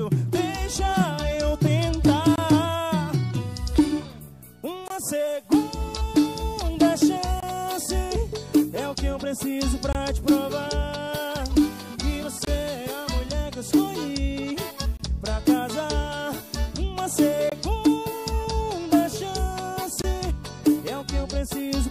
preciso pra te provar Que você é a mulher que eu escolhi Pra casar Uma segunda chance É o que eu preciso